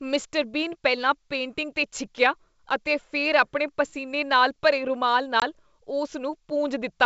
Mister Bean ਪਹਿਲਾਂ painting 'ਤੇ ਛਿੱਕੀਆ ਅਤੇ ਫਿਰ ਆਪਣੇ ਪਸੀਨੇ ਨਾਲ ਭਰੇ ਰੁਮਾਲ ਨਾਲ ਉਸ ਨੂੰ ਪੂੰਝ ਦਿੱਤਾ ।